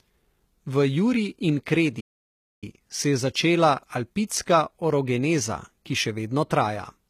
V juri in kredi se je začela alpidska orogeneza, ki še vedno traja.